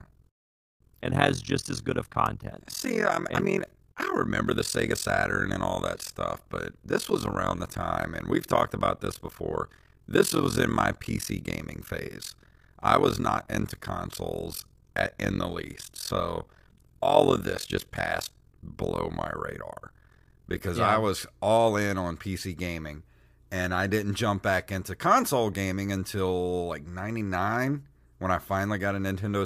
And has just as good of content. See, and, I mean, I remember the Sega Saturn and all that stuff, but this was around the time, and we've talked about this before. This was in my PC gaming phase. I was not into consoles at, in the least. So all of this just passed below my radar because yeah. I was all in on PC gaming and I didn't jump back into console gaming until like 99 when I finally got a Nintendo